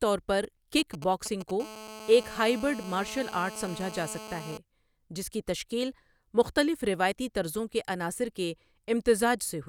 طور پر، kick boxing کو ایک ہائبرڈ مارشل آرٹ سمجھا جا سکتا ہے جس کی تشکیل مختلف روایتی طرزوں کے عناصر کے امتزاج سے